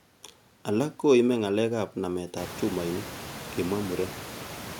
'Alak koime ngalekab naametab chumoinik,"kimwa Muren